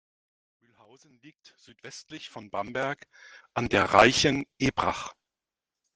Mühlhausen liegt südwestlich von Bamberg an der Reichen Ebrach.